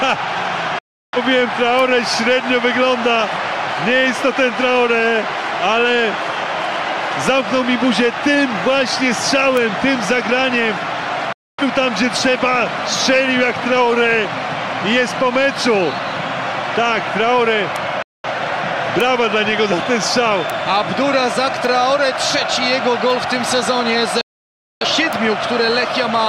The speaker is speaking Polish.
Ha! mówiłem, Traore średnio wygląda nie jest to ten Traore, ale zamknął mi buzię tym właśnie strzałem, tym zagraniem. Był tam, gdzie trzeba, strzelił jak Traore i jest po meczu. Tak, Traore Brawa dla niego za ten strzał. Abdura Zak Traore trzeci jego gol w tym sezonie. Ze siedmiu, które Lechia ma